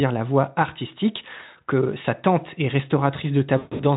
la voie artistique, que sa tante est restauratrice de tableaux dans